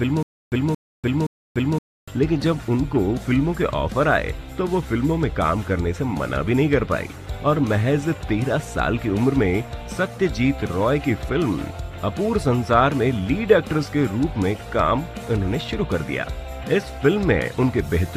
लेकिन जब उनको फिल्मों के ऑफर आए तो वो फिल्मों में काम करने से मना भी नहीं कर पाई और महज तेरह साल की उम्र में सत्यजीत रॉय की फिल्म अपूर संसार में लीड एक्ट्रेस के रूप में काम उन्होंने शुरू कर दिया इस फिल्म में उनके बेहतरीन